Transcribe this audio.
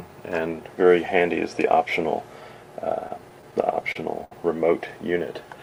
And very handy is the optional, uh, the optional remote unit.